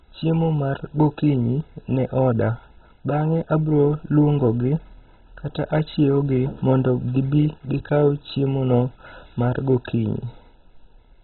chiemo mar gokinyi ne oda. Bang'e abro luongo gi kata achiewo gi mondo gibi gikaw chiemo no mar gokinyi.